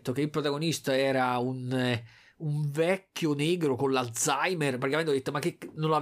che il protagonista era un, eh, un vecchio negro con l'Alzheimer, praticamente ho detto ma che non la